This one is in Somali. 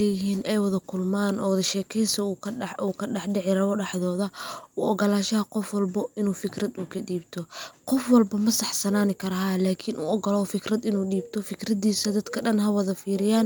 leyixin ay wadakulman oo wada shekeysi ukadaxdici rawoo daxdoda, uogolashaxa gofwalba inu fikrad uu kadibto, gofwalbo masaxsasanani karo, lakin uogolaw fikrad in udibto, fikradisa dadka dan xawadafiriyan,